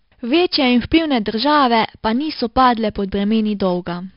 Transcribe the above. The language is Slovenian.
Večje in vplivne države, pa niso padle pod bremeni dolga.